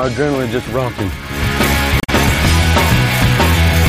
My adrenaline just rocking.